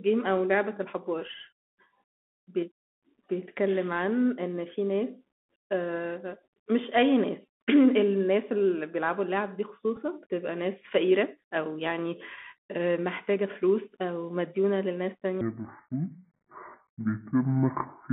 جيم او لعبة الحبار بي- بيتكلم عن ان في ناس آه مش اي ناس الناس اللي بيلعبوا اللعب دي خصوصا بتبقى ناس فقيرة او يعني آه محتاجة فلوس او مديونة للناس تانية بفلوس بيتم